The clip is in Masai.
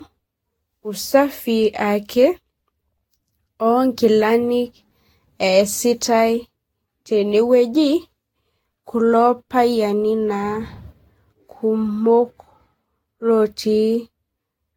usafi onkilani easitae tenewueji kulo payiani kumok otii